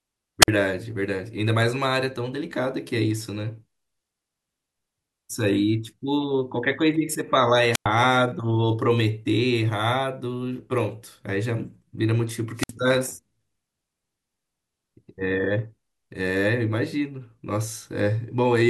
Verdade, verdade. Ainda mais uma área tão delicada que é isso, né? Isso aí, tipo, qualquer coisinha que você falar errado, ou prometer errado, pronto. Aí já vira motivo, porque tá É, eu imagino. Nossa, é. Bom, aí